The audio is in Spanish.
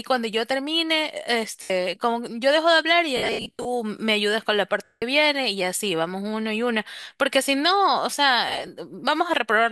cuando yo termine, este, como yo dejo de hablar y de ahí tú me ayudas con la parte viene y así, vamos uno y una. Porque si no, o sea, eh, vamos a reprobar